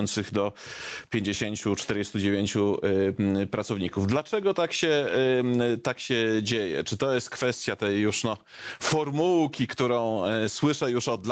do 50-49 y, y, pracowników. Dlaczego tak się, y, tak się dzieje? Czy to jest kwestia tej już no, formułki, którą e, słyszę już od